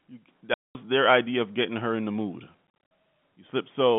you that was their idea of getting her in the mood. He slipped. So